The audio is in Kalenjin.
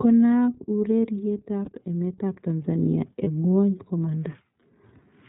Konaak ureriet ab emet ab Tanzania en ngwony komanda